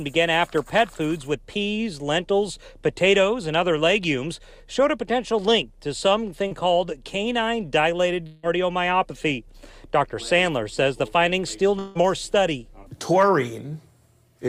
began after pet foods with peas, lentils, potatoes, and other legumes showed a potential link to something called canine dilated cardiomyopathy. Dr. Sandler says the findings still more study. Taurine